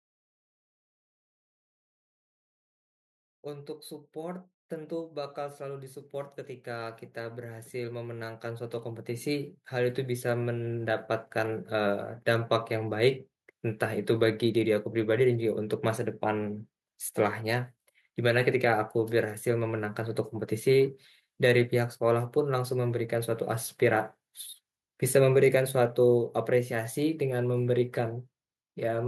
Untuk support tentu bakal selalu disupport ketika kita berhasil memenangkan suatu kompetisi. Hal itu bisa mendapatkan eh, dampak yang baik, entah itu bagi diri aku pribadi dan juga untuk masa depan setelahnya. Dimana ketika aku berhasil memenangkan suatu kompetisi, dari pihak sekolah pun langsung memberikan suatu aspira, bisa memberikan suatu apresiasi dengan memberikan ya